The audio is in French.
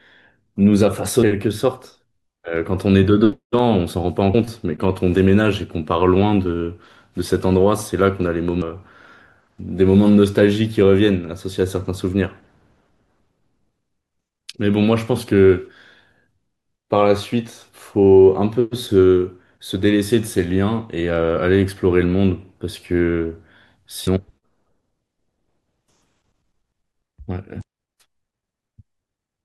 nous a façonnés quelque sorte. Euh, quand on est dedans, on s'en rend pas encore compte, mais quand on déménage et qu'on part loin de, de cet endroit, c'est là qu'on a les moments, euh, des moments de nostalgie qui reviennent, associés à certains souvenirs. Mais bon, moi je pense que par la suite, faut un peu se, se délaisser de ces liens et euh, aller explorer le monde, parce que sinon, ouais,